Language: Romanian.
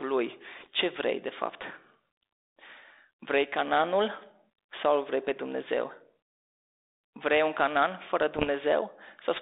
lui. Ce vrei de fapt? Vrei cananul sau îl vrei pe Dumnezeu? Vrei un canan fără Dumnezeu sau